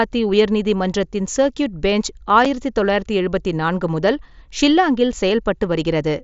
உயர்நீதிமன்றத்தின் circuit bench ஆயிரத்தி தொள்ளாயிரத்தி எழுபத்தி நான்கு முதல் ஷில்லாங்கில் செயல்பட்டு வருகிறது.